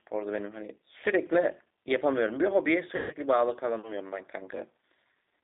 sporda benim hani sürekli yapamıyorum. Bir hobiye sürekli bağlı kalamıyorum ben kanka.